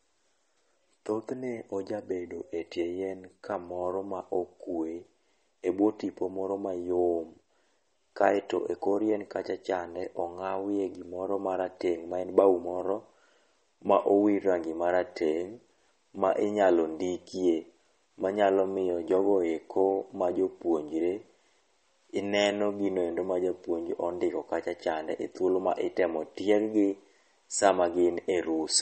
Thothne ojabedo etie yien kamoro ma okue, ebwo tipo moro mayom. Kaeto ekor yien kacha chande ong'awie gimoro marateng' ma en bao moro ma owir rangi marateng' ma inyalo ndikie, manyalo miyo jogo eko majopuonjre gi neno gino endo ma japuonj ondiko kacha chande e thuolo ma itemo tieg gi sama gin e rusa.